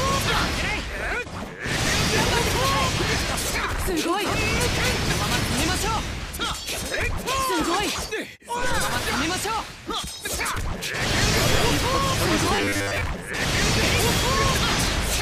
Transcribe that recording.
すごいそのまま決めましょうすごいそのまま決めましょうすごい